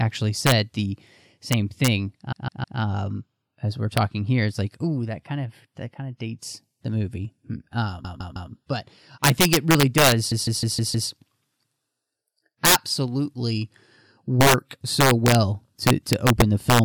actually said the same thing um, as we're talking here. It's like, ooh, that kind of that kind of dates the movie. Hmm, um, but I think it really does absolutely work so well to to open the film